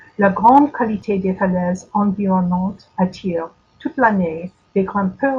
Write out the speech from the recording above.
La grande qualité des falaises environnantes attire, toute l'année, des grimpeurs